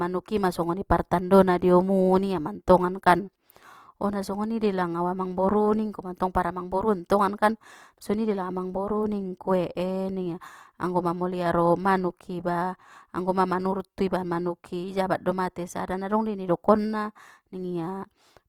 manuki ma songoni partandona di omu ningia mantongan kan, ona songoni de langa amang boru ningku mantong paramang boruon tongankan, songoni dei langa amang boru ningku ek ek ningia, anggo mamaliaro manuk iba, anggo mang manurut tuiba manuki jabat do mate sada nadong dei ni dokonna, ningia.